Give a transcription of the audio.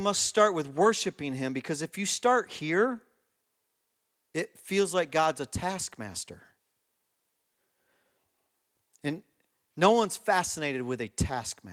must start with worshiping Him, because if you start here, it feels like God's a taskmaster. And no one's fascinated with a taskmaster.